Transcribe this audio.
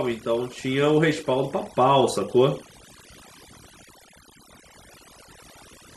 Então tinha o respaldo papal, sacou?